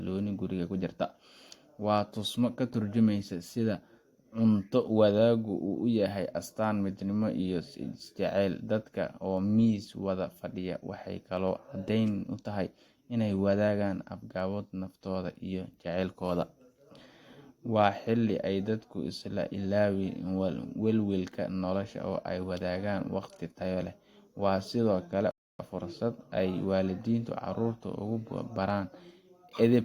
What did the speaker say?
xasillooni guriga ka jirta. Waa tusmo ka tarjumaysa sida cunto wadaaggu uu u yahay astaan midnimo iyo is-jecel. Dadka oo miis wada fadhiya waxay kaloo caddeyn u tahay inay wadaagaan agabkooda, naftooda, iyo jacaylkooda. Waa xilli ay dadku iska ilaawaan welwelka nolosha, oo ay wadaagaan waqti tayo leh. Waa sidoo kale fursad ay waalidiintu carruurta ugu baraan edebta